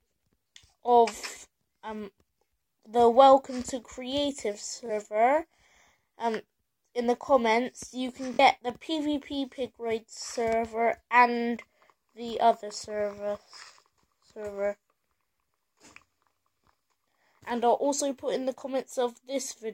of um the welcome to creative server um in the comments you can get the PvP raid server and the other server server. And I'll also put in the comments of this video